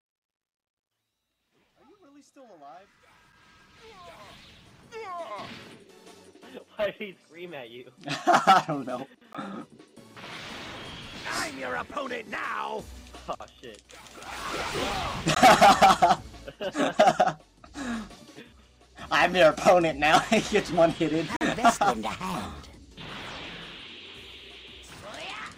Are you really still alive? Why did he scream at you? I don't know. I'm your opponent now! Oh shit. their opponent now. he gets one hitted. Best in the hand.